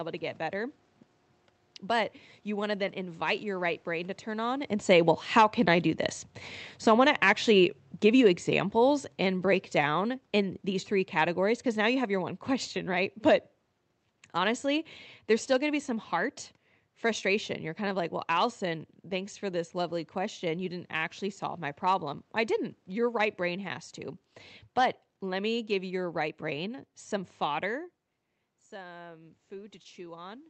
able to get better. But you want to then invite your right brain to turn on and say, well, how can I do this? So I want to actually give you examples and break down in these three categories because now you have your one question, right? But honestly, there's still going to be some heart frustration. You're kind of like, well, Allison, thanks for this lovely question. You didn't actually solve my problem. I didn't. Your right brain has to. But let me give your right brain some fodder, some food to chew on